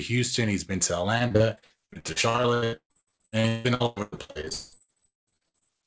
Houston. He's been to Atlanta. Been to Charlotte. Man, he's been all over the place.